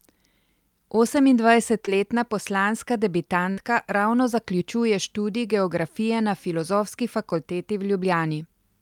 Osemindvajsetletna poslanska debitantka ravno zaključuje študij geografije na Filozofski fakulteti v Ljubljani.